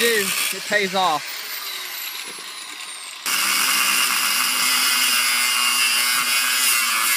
do, it pays off.